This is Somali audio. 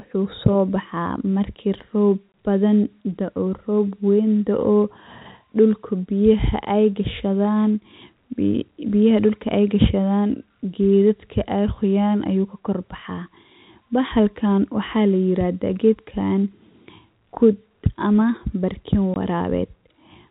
wuxu sobaha marki roob badan dao, roob weyn daoo, dulkaa biyaxa aad ugashadan, biyaxa dulka ay qashadan gedadka ay goyan ayu kakorbaxa, bahalkan waxa layirahda geedkan kut ama markima warawet,